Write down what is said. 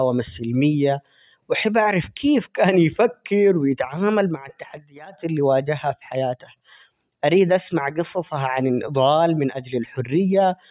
السلمية ، وأحب اعرف كيف كان يفكر ،ويتعامل مع التحديات اللي واجهها في حياته، أريد أسمع قصصه عن النضال من أجل الحرية